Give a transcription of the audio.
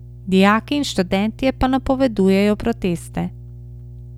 Dijaki in študentje pa napovedujejo proteste.